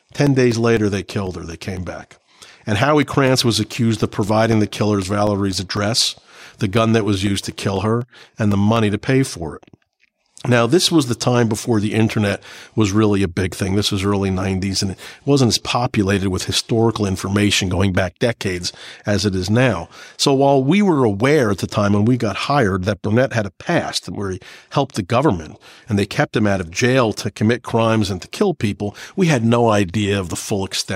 Ten days later, they killed her. They came back. And Howie Krantz was accused of providing the killer's Valerie's address, the gun that was used to kill her, and the money to pay for it. Now, this was the time before the internet was really a big thing. This was early 90s, and it wasn't as populated with historical information going back decades as it is now. So while we were aware at the time when we got hired that Burnett had a past where he helped the government and they kept him out of jail to commit crimes and to kill people, we had no idea of the full extent